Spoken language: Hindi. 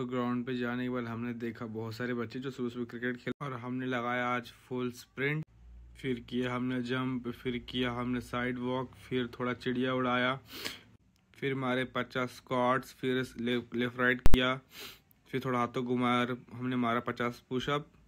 ग्राउंड पे जाने के बाद हमने देखा बहुत सारे बच्चे जो सुबह सुबह क्रिकेट खेल और हमने लगाया आज फुल स्प्रिंट फिर किया हमने जंप फिर किया हमने साइड वॉक फिर थोड़ा चिड़िया उड़ाया फिर मारे पचास स्कॉट्स फिर लेफ्ट राइट किया फिर थोड़ा हाथों को हमने मारा पचास पुशअप